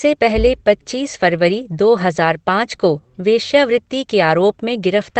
पहले पच्चीस फरवरी, दो हजार पाँच को वेश्यावृत्ति के आरोप में गिरफ्तार